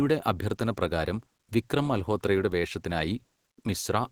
അഭ്യർത്ഥനപ്രകാരം, വിക്രം മൽഹോത്രയുടെ വേഷത്തിനായി മിശ്ര